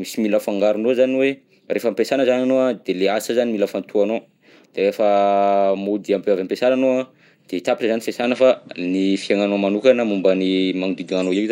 sy mila afangaronao zany hoe rehefa ampiasana anao de ny asa ifantohanao, rehefa mody avy ampiasana anao an de tapitra zany fiasana fa ny fiaignanao manokana momba ny magnodidina anao io